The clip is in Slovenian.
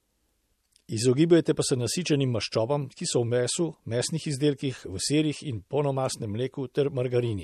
Izogibajte pa se nasičenim maščobam, ki so v mesu in mesnih izdelkih, v sirih in polnomastnem mleku ter margarini.